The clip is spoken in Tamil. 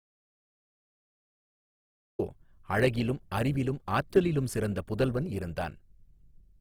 அழகிலும் அறிவிலும் ஆற்றலிலும் சிறந்த புதல்வன் இருந்தான்.